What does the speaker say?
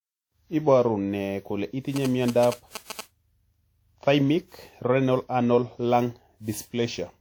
Iporu ne kole itinye miondap Thymic Renal Anal Lung dysplasia?